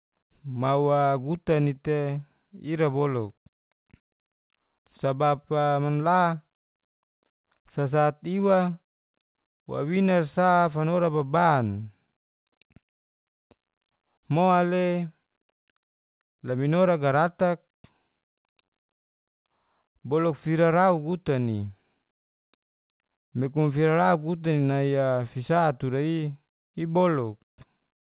Mau a gutan i te ira boluk sabab a man la sasat iwa wawina sa fanora baban mo le laminora garatak boluk firarau gutan i me kumu firarau gutan i nai a fisa tura i i boluk.